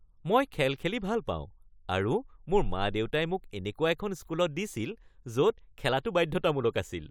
মই খেল খেলি ভাল পাওঁ আৰু মোৰ মা-দেউতাই মোক এনেকুৱা এখন স্কুলত দিছিল য'ত খেলাটো বাধ্যতামূলক আছিল